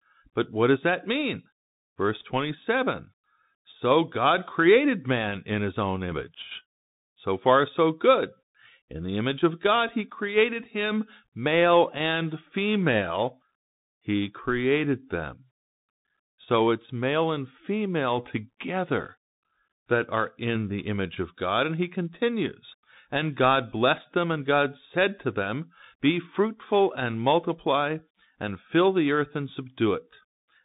But what does that mean? Verse 27 So God created man in his own image. So far, so good. In the image of God, he created him male and female. He created them. So it's male and female together that are in the image of God. And he continues, And God blessed them, and God said to them, Be fruitful and multiply, and fill the earth and subdue it,